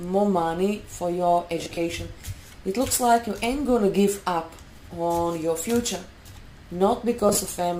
more money for your education it looks like you ain't gonna give up on your future. Not because of family,